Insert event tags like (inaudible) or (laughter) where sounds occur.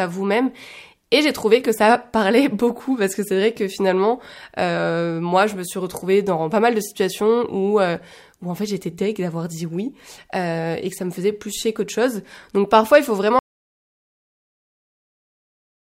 à vous-même et j'ai trouvé que ça parlait (laughs) beaucoup parce que c'est vrai que finalement, euh, moi, je me suis retrouvée dans pas mal de situations où, où en fait, j'étais deg d'avoir dit oui et que ça me faisait plus chier qu'autre chose. Donc parfois, il faut vraiment